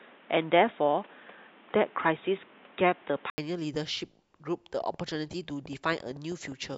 and therefore that crisis gave the pioneer leadership group the opportunity to define a new future